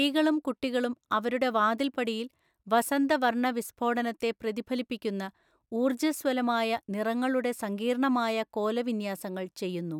സ്ത്രീകളും കുട്ടികളും അവരുടെ വാതിൽപ്പടിയിൽ വസന്തവര്‍ണ്ണവിസ്ഫോടനത്തെ പ്രതിഫലിപ്പിക്കുന്ന ഊർജ്ജസ്വലമായ നിറങ്ങളുടെ സങ്കീർണ്ണമായ കോലവിന്യാസങ്ങള്‍ ചെയ്യുന്നു.